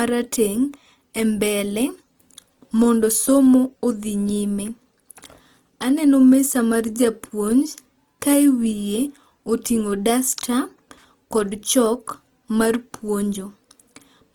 e mbele mondo somo odhi nyime. Aneno mesa mar japuonj ka e wiye oting'o dasta kod chok mar puonjo.